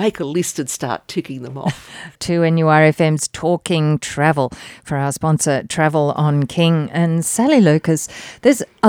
make a list and start ticking them off. to NURFM's Talking Travel for our sponsor, Travel on King. And Sally Lucas, there's a